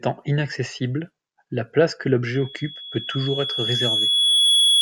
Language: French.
étant inaccessible, la place que l'objet occupe peut toujours être réservée.